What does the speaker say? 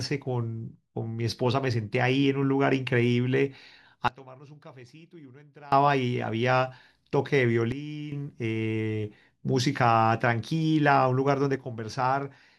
con, con mi esposa, me senté ahí en un lugar increíble a tomarnos un cafecito y uno entraba y había toque de violín, eh, música tranquila, un lugar donde conversar